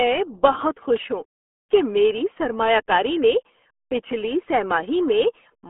میں بہت خوش ہوں کہ میری سرمایہ کاری نے پچھلی سہ ماہی میں